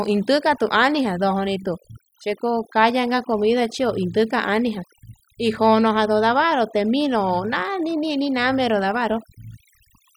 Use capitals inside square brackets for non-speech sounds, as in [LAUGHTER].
indukatu anidore ndeko kayan nga comida chio induka ngua nijonijan ijono andodavaro ten, mino na'a ninina namero ndavaro. [NOISE]